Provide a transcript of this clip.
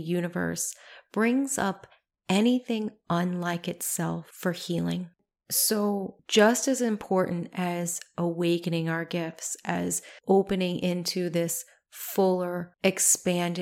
universe brings up anything unlike itself for healing. So, just as important as awakening our gifts, as opening into this fuller, expanded